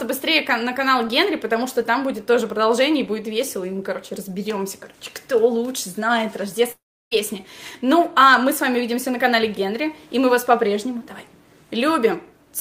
быстрее на канал Генри, потому что там будет тоже продолжение, и будет весело, и мы, короче, разберемся, короче, кто лучше знает рождественские песни. Ну, а мы с вами увидимся на канале Генри, и мы вас по-прежнему, давай, любим,